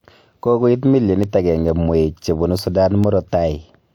Kokoit millionit agenge mweik chebunu Sudan murotai